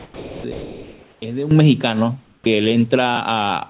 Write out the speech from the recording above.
es de un mexicano que él entra a, a una